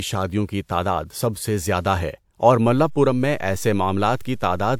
شادیوں کی تعداد سب سے زیادہ ہے اور ملپّورم میں ایسے معاملات کی تعداد